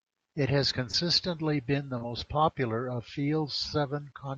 It has consistently been the most popular of Field's seven